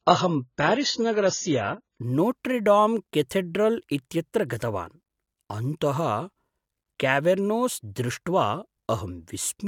अहं प्यारिस् नगरस्य Notre Dame cathedral इत्यत्र गतवान्, अन्तः क्यावेर्नोस् दृष्ट्वा अहम् विस्मितः